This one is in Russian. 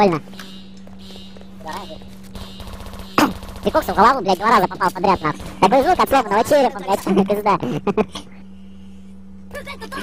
прикоксом в голову, блядь, два раза попал подряд, нахуй. Такой звук от сломанного черепа, блядь, пизда.